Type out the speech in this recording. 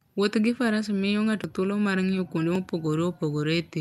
Wuoth gi faras miyo ng'ato thuolo mar ng'iyo kuonde mopogore opogore e thim.